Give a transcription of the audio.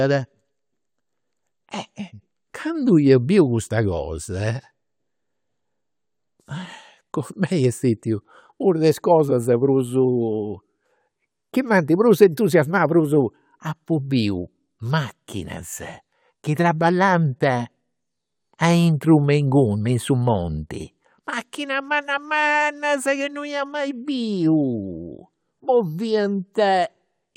Candu ia biu custa cosa, ma, po mei est una de is cosas prus chi m'ant prus entusiasmau, prus. Apu biu machinas chi traballant aintru me inguni, aintru de su monti, machinas mannas mannas ca non ia mai biu. Moviant